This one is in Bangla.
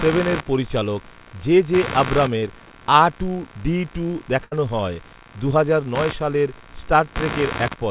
সেভেনের পরিচালক জে জে আব্রামের আ টু ডি টু দেখানো হয় দুহাজার নয় সালের স্টার ট্রেকের এক